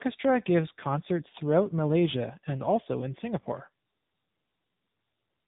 orchestra gives concerts throughout Malaysia and also in Singapore.